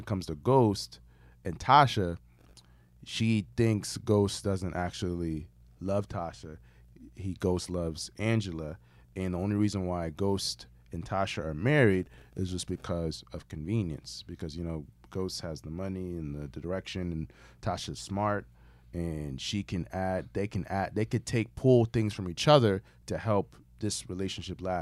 it comes to ghost and Tasha, she thinks Ghost doesn't actually love Tasha. He Ghost loves Angela, and the only reason why Ghost and Tasha are married is just because of convenience. Because you know Ghost has the money and the, the direction, and Tasha's smart, and she can add. They can add. They could take pull things from each other to help this relationship last.